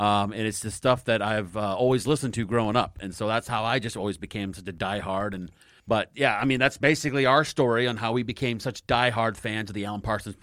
Um, and it's the stuff that I've uh, always listened to growing up. And so that's how I just always became such a diehard. And, but yeah, I mean, that's basically our story on how we became such diehard fans of the Alan Parsons